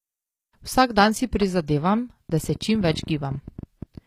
Vsak dan si prizadevam, da se čim več gibam.